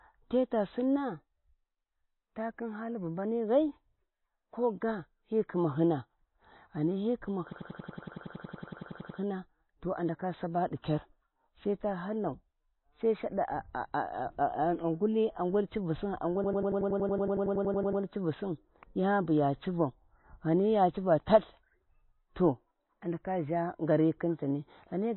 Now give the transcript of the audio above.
te ta sinna takin hali bu mbawi ghai, koga hi khimahina ghani hi khi mahina to a ndaka suba di kyar sai tahalau sai shadi angulli a ngul civusiu yavi buya civau ghani ya civa talh, to ndaka zha ngari khin lthini ghani